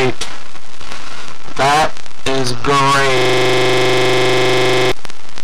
That is great.